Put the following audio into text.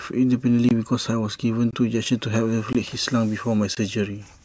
independently because I was given two injections to help develop his lungs before my surgery